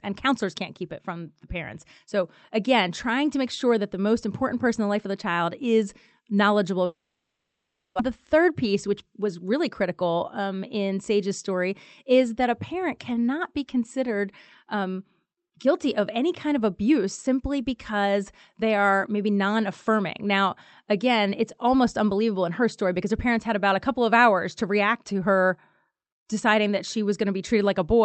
and counselors can't keep it from the parents parents. So, again, trying to make sure that the most important person in the life of the child is knowledgeable the third piece, which was really critical um, in Sage's story, is that a parent cannot be considered. Um, guilty of any kind of abuse simply because they are maybe non affirming. Now, again, it's almost unbelievable in her story because her parents had about a couple of hours to react to her deciding that she was going to be treated like a boy.